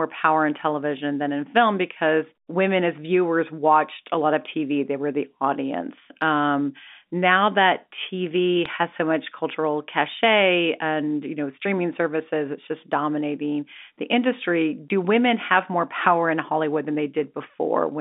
power in television than in film because women, as viewers, watched a lot of TV. They were the audience. Um, now that TV has so much cultural cachet and you know streaming services, it's just dominating the industry. Do women have more power in Hollywood than they did before when